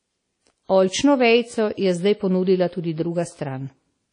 Oljčno vejico je zdaj ponudila tudi druga stran.